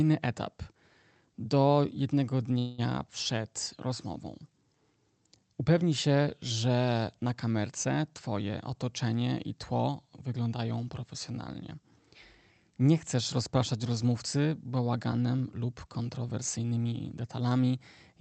etap do jednego dnia przed rozmową. Upewnij się, że na kamerce Twoje otoczenie i tło wyglądają profesjonalnie. Nie chcesz rozpraszać rozmówcy bałaganem lub kontrowersyjnymi detalami,